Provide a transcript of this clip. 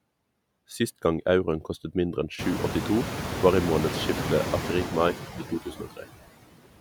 Sist gang euroen kostet mindre enn 7,82, var i månedsskiftet april-mai i 2003.